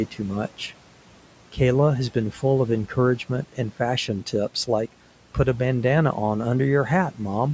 too much. Kayla has been full of encouragement and fashion tips like put a bandana on under your hat, mom.